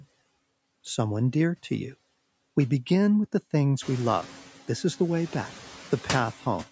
someone dear to you. We begin with the things we love. This is the way back, the path home.